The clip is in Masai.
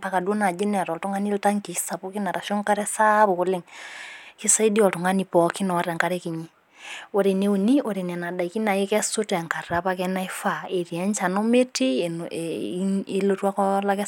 ompaka neata duo oltung'ani iltankii sapukin arashu enkare saapuk oleng', keisaidia oltung'ani pokin oata enkare kinyi. Ore ene uni naa ikesu nena daikin ake tenkata ake naifaa, etii enchan o metii, ilotu ake olaturoni